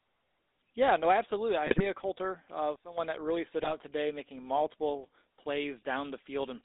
Yeah, no, absolutely. Isaiah Coulter, uh, someone that really stood out today, making multiple plays down the field,